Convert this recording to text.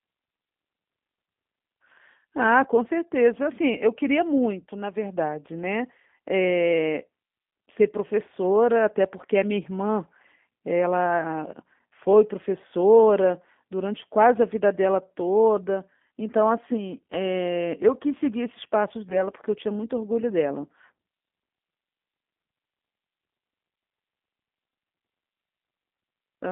Ah, com certeza. Assim, eu queria muito, na verdade, né? eh, ser professora, até porque a minha irmã. Ela foi professora durante quase a vida dela toda. Então, assim, eh, eu quis seguir esses passos dela porque eu tinha muito orgulho dela.